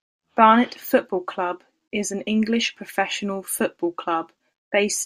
Barnet Football Club is an English professional football club based